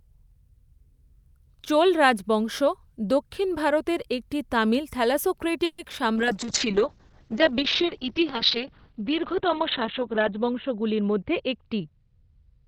চোল রাজবংশ দক্ষিণ ভারতের একটি তামিল থ্যালাসোক্রেটিক সাম্রাজ্য ছিল, যা বিশ্বের ইতিহাসে দীর্ঘতম শাসক রাজবংশগুলির মধ্যে একটি।